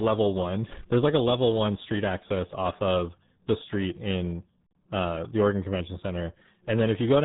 level one. There's like a level one street access off of the street in uh, the Oregon Convention Center, and then if you go